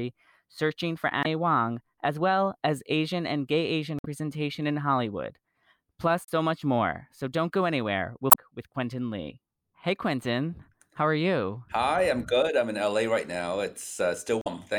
Searching for Ana May Wong, as well as Asian and gay Asian representation in Hollywood, plus so much more. So don't go anywhere. We'll with Quentin Lee. Hey, Quentin. How are you? Hi, I'm good. I'm in LA right now. It's uh, still warm, thank